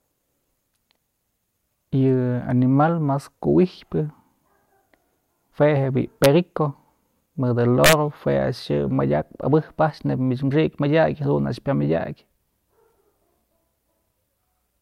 Yë animal mas kuwi'ijpyë jue je'e bi'i perico mëdë loro jue a'ax yë mëdyakpë abëjpë a'ax neyb mich xi'ik madyëk jadun a'ax pyamëdyak.